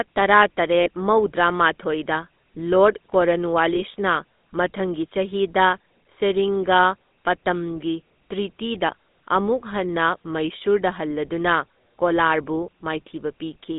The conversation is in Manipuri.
ꯇꯔꯥꯇꯔꯦꯠ ꯃꯧꯗ꯭ꯔꯥꯃꯥꯊꯣꯢꯗ ꯂꯣꯔꯗ ꯀꯣꯔꯟꯋꯥꯂꯤꯁꯅ ꯃꯊꯪꯒꯤ ꯆꯍꯤꯗ ꯁꯦꯔꯤꯡꯒꯄꯇꯝꯒꯤ ꯇ꯭ꯔꯤꯇꯤꯗ ꯑꯃꯨꯛ ꯍꯟꯅ ꯃꯩꯁꯨꯔꯗ ꯍꯜꯂꯗꯨꯅ ꯀꯣꯂꯥꯔꯕꯨ ꯃꯥꯏꯊꯤꯕ ꯄꯤꯈꯤ꯫